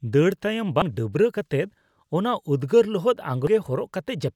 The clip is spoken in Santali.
ᱫᱟᱹᱲ ᱛᱟᱭᱚᱢ ᱵᱟᱝ ᱰᱟᱹᱵᱨᱟᱹ ᱠᱟᱛᱮᱫ ᱚᱱᱟ ᱩᱫᱜᱟᱹᱨ ᱞᱚᱦᱚᱫ ᱟᱜᱨᱚᱯ ᱜᱮ ᱦᱚᱨᱚᱜ ᱠᱟᱛᱮᱭ